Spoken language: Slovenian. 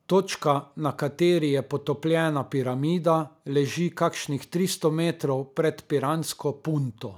Točka, na kateri je potopljena piramida, leži kakšnih tristo metrov pred piransko Punto.